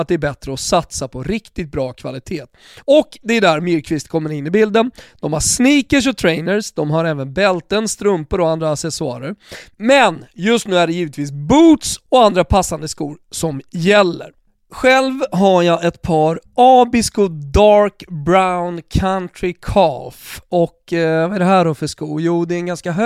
att det är bättre att satsa på riktigt bra kvalitet. Och det är där Myrkvist kommer in i bilden. De har sneakers och trainers, de har även bälten, strumpor och andra accessoarer. Men just nu är det givetvis boots och andra passande skor som gäller. Själv har jag ett par Abisko Dark Brown Country Calf och eh, vad är det här då för sko? Jo, det är en ganska